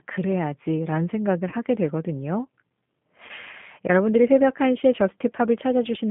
그래야지 라는 생각을 하게 되거든요. 여러분들이 새벽 1시에 저스티팝을 찾아주시는